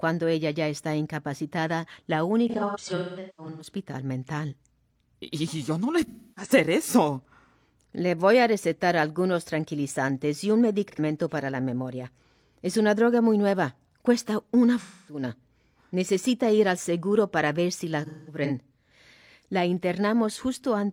cuando ella ya está incapacitada, la única opción será un hospital mental. Y yo no le hacer eso. Le voy a recetar algunos tranquilizantes y un medicamento para la memoria. Es una droga muy nueva. Cuesta una Necesita ir al seguro para ver si la cubren. La internamos justo antes